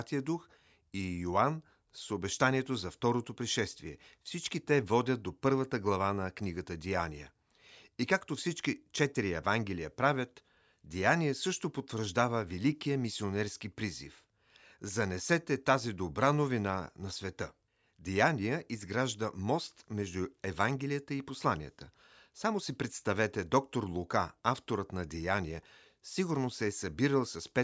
Дух и Йоанн с обещанието за Второто пришествие. Всички те водят до първата глава на книгата Деяния. И както всички четири Евангелия правят, Деяние също потвърждава великия мисионерски призив. Занесете тази добра новина на света. Деяния изгражда мост между Евангелията и посланията. Само си представете доктор Лука, авторът на Деяния, сигурно се е събирал с